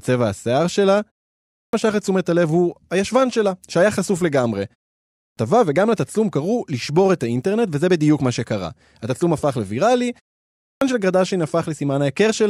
לצבע השיער שלה, שמשך את תשומת הלב הוא הישבן שלה, שהיה חשוף לגמרי. לכתבה וגם לתצלום קראו לשבור את האינטרנט, וזה בדיוק מה שקרה. התצלום הפך לוויראלי, של קרדשין הפך לסימן ההיכר שלה